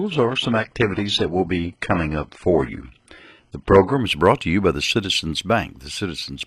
or some activities that will be coming up for you. The program is brought to you by the Citizens Bank. The Citizens